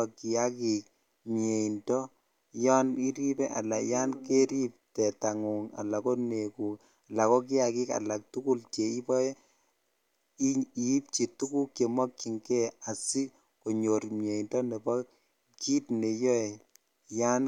kiakik mieindo yoon iribe anan yoon kerib tetang'ung anan ko nekuk alaa ko kiakikalak tukul cheiboe iibchi tukuk chemokyinge asikonyor mieindo nebo kiit neyoe yoon